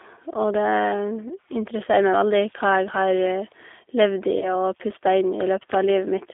Og det interesserer meg veldig hva jeg har levd i og pusta inn i løpet av livet mitt.